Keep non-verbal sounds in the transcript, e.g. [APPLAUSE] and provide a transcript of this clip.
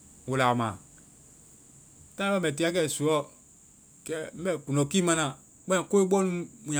wolama. taai bɔ mɛ tii wakɛ suɔ. Kɛ ŋ bɛ kuŋdɔkii mana [UNINTELLIGIBLE] koe bɔ nu mui ya